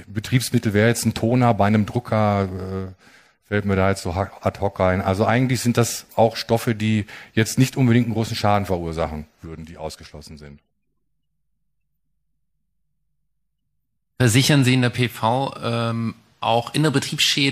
Betriebsmittel wäre jetzt ein Toner bei einem Drucker, äh, fällt mir da jetzt so ad hoc ein. Also eigentlich sind das auch Stoffe, die jetzt nicht unbedingt einen großen Schaden verursachen würden, die ausgeschlossen sind. Versichern Sie in der PV ähm, auch Innerbetriebsschäden